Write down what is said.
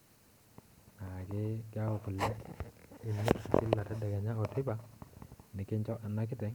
naa ilep Kila tedekenya o teipa ena kiteng